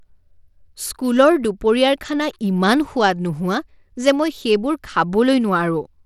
স্কুলৰ দুপৰীয়াৰ খানা ইমান সোৱাদ নোহোৱা যে মই সেইবোৰ খাবলৈ নোৱাৰো।